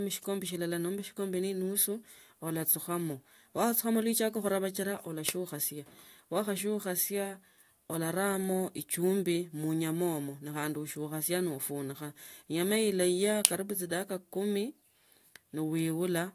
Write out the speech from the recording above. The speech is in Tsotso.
shikombe shilala nomba shikombe ne enusu ulachukamo wakhachukamo ne echuka khurabishila noslekhasia wakhasukasia olaramo echumbi munyama umwo ne khandi ushukhasia kumi ne wibula